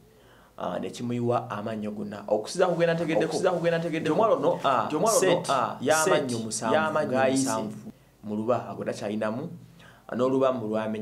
Ah, nekimuyiwa amannyo gonna okusizaku gwena ntegeddeko nti omwalo no ah, set y'amannyo musanvu gayise mu luba agotakyalinamu ah, n'olubamu